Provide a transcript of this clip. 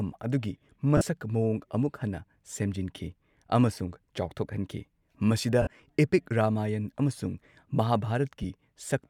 ꯑꯗꯨꯒꯤ ꯃꯁꯛ ꯃꯑꯣꯡ ꯑꯃꯨꯛ ꯍꯟꯅ ꯁꯦꯝꯖꯤꯟꯈꯤ ꯑꯃꯁꯨꯡ ꯆꯥꯎꯊꯣꯛꯍꯟꯈꯤ, ꯃꯁꯤꯗ ꯏꯄꯤꯛ ꯔꯥꯃꯥꯌꯟ ꯑꯃꯁꯨꯡ ꯃꯍꯥꯚꯥꯔꯠꯀꯤ ꯁꯛꯇꯝ